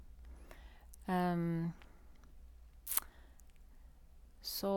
Så...